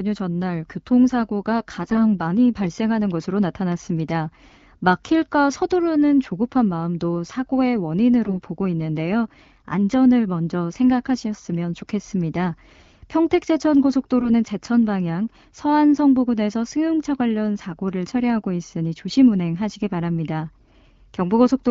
연휴 전날 교통사고가 가장 많이 발생하는 것으로 나타났습니다. 막힐까 서두르는 조급한 마음도 사고의 원인으로 보고 있는데요. 안전을 먼저 생각하셨으면 좋겠습니다. 평택 제천 고속도로는 제천 방향 서안 성부근에서 승용차 관련 사고를 처리하고 있으니 조심 운행하시기 바랍니다. 경부고속도로